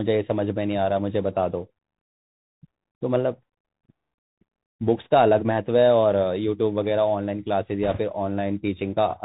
मुझे ये समझ में नहीं आ रहा मुझे बता दो तो मतलब बुक्स का अलग महत्व है और यूट्यूब वगैरह ऑनलाइन क्लासेस या फिर ऑनलाइन टीचिंग का